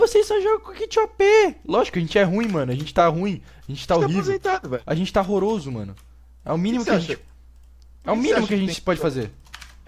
vocês só jogam com kit OP. Lógico, a gente é ruim, mano. A gente tá ruim. A gente tá a gente tá horrível. Tá a gente tá horroroso, mano. É o mínimo que, que a gente. É o mínimo que, que a gente pode fazer.